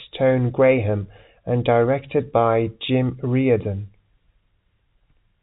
Maxtone-Graham and directed by Jim Reardon.